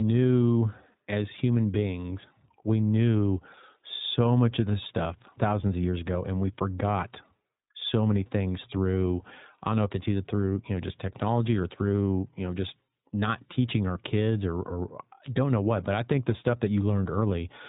knew as human beings, we knew so much of this stuff thousands of years ago, and we forgot so many things through, I don't know if it's either through, you know, just technology or through, you know, just not teaching our kids or, or don't know what, but I think the stuff that you learned early,